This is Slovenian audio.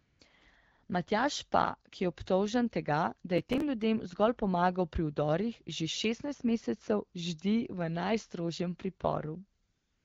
Matjaž pa, ki je obtožen tega, da je tem ljudem zgolj pomagal pri vdorih, že šestnajst mesecev ždi v najstrožjem priporu.